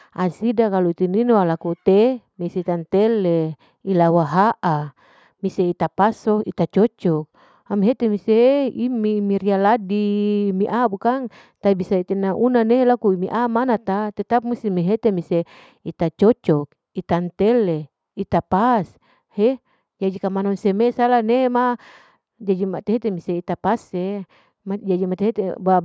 hasida kalu ite ninu alaku teh hise tantele ila waha'a mise tapaso ita cocok, ama hete mete imi riya ladi imi ah taha bisa ite nauna nehi laku mi amanata tetap imise mehete ita cocok, itantele, ita pas he, jadi mati hete baba